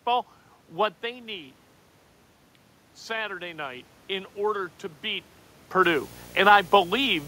what they need Saturday night in order to beat Purdue. And I believe